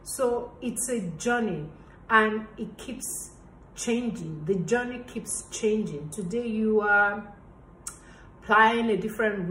so it's a journey and it keeps changing the journey keeps changing today you are applying a different